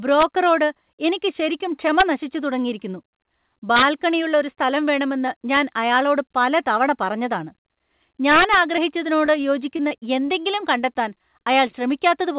ബ്രോക്കറോട് എനിക്ക് ശരിക്കും ക്ഷമ നശിച്ചു തുടങ്ങിയിരുന്നു. ബാൽക്കണിയുള്ള ഒരു സ്ഥലം വേണമെന്ന് ഞാൻ അയാളോട് പലതവണ പറഞ്ഞതാണ് . ഞാൻ ആഗ്രഹിച്ചതിനോട് യോജിക്കുന്ന എന്തെങ്കിലും കണ്ടെത്താൻ അയാൾ ശ്രമിക്കാത്തതുപോലെയുണ്ട്